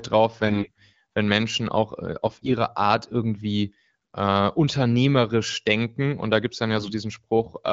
drauf, wenn, wenn Menschen auch äh, auf ihre Art irgendwie äh, unternehmerisch denken. Und da gibt es dann ja so diesen Spruch,